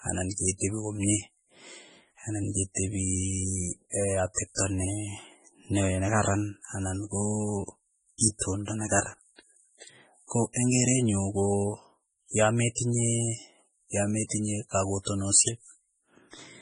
anan ketepi komye anan ketepi atepto ne ne kararan anan ko itondo ne karan, ko eng' kerenyu ko yametinye yametinye kakotonoshek,